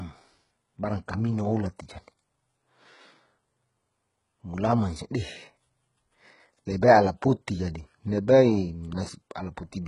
barang kamina olat ti jadi mulaman sia deh lebai ala puti ala puti